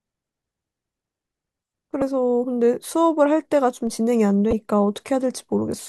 그래서 근데 수업을 할 때가 좀 진행이 안 되니까 어떻게 해야 될지 모르겠어.